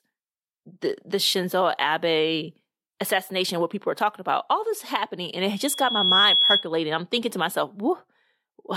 the, the Shinzo Abe assassination, what people were talking about, all this happening. And it just got my mind percolating. I'm thinking to myself,